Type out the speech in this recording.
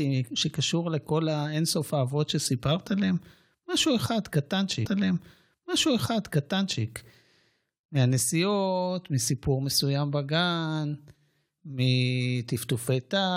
שקשור לכל האינסוף האבות שסיפרת עליהם? משהו אחד, קטנצ'יק. מהנסיעות, מסיפור מסוים בגן, מטפטופי תף,